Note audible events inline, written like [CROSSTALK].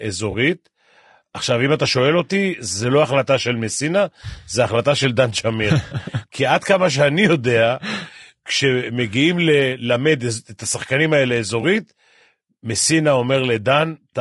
לאזורית. עכשיו, אם אתה שואל אותי, זה לא החלטה של מסינה, זה החלטה של דן שמיר. [LAUGHS] כי עד כמה שאני יודע, כשמגיעים ללמד את השחקנים האלה אזורית, מסינה אומר לדן,